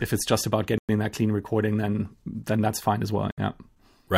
if it's just about getting that clean recording, then then that's fine as well. Yeah.